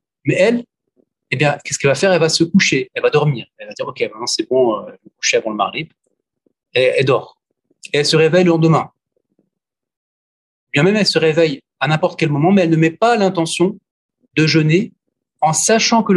Mais elle, eh bien, qu'est-ce qu'elle va faire Elle va se coucher, elle va dormir. Elle va dire, OK, maintenant c'est bon, euh, je coucher avant le mari. elle dort. Et elle se réveille le lendemain. Bien même, elle se réveille à n'importe quel moment, mais elle ne met pas l'intention de jeûner en sachant que le